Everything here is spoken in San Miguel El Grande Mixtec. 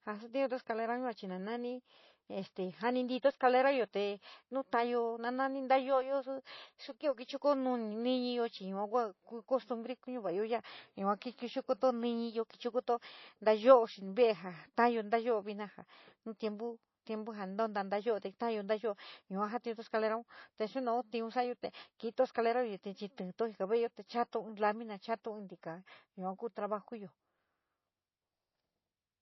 escalera yua chí na naní este janí tiíto escalera yo te nuntayo naníteyo loyó arí kí kí. Cho kuyó naní pinyoyó yua ku costumbí kanavalayo yaá. Kí chukuto níntayo kuyutuyo níyalo xintí ree te ja. Taaya ñtayo vina ja tiempo tonto taá yolo yua jatiun escalera te kí nunú túm satayo kí tó escaleroyo chí ten. To jikea veeyo chaato in lamina chaoto in tikaa yua ku trabaju yo.